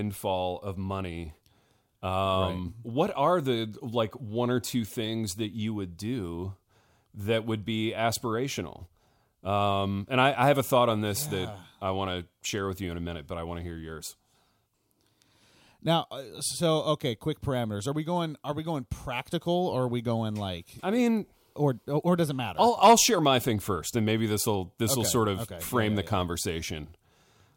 windfall of money. Um, right. What are the like one or two things that you would do that would be aspirational? Um, and I, I, have a thought on this yeah. that I want to share with you in a minute, but I want to hear yours. Now, uh, so okay, quick parameters. Are we going? Are we going practical, or are we going like? I mean, or or does it matter? I'll, I'll share my thing first, and maybe this will this will okay. sort of okay. frame yeah, yeah, the conversation.